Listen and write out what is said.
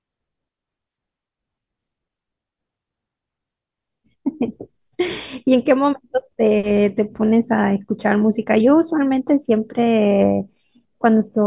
¿Y en qué momento te, te pones a escuchar música? Yo usualmente siempre cuando